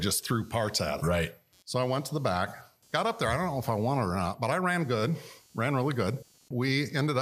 just threw parts at it. Right. So I went to the back, got up there. I don't know if I won or not, but I ran good, ran really good. We ended